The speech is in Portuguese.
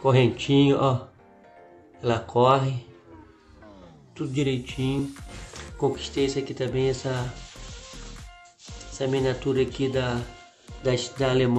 Correntinho, ó. Ela corre. Tudo direitinho. Conquistei esse aqui também, essa essa miniatura aqui da, da, da Alemanha,